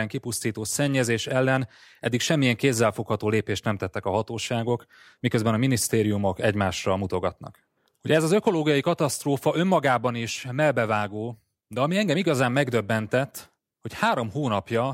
kipusztító szennyezés ellen eddig semmilyen kézzelfogható lépést nem tettek a hatóságok, miközben a minisztériumok egymásra mutogatnak. Ugye ez az ökológiai katasztrófa önmagában is melbevágó, de ami engem igazán megdöbbentett, hogy három hónapja